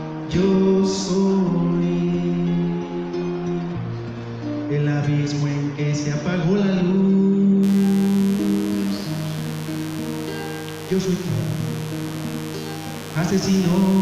yo soy el abismo en que se apagó la luz. Yo soy quien asesino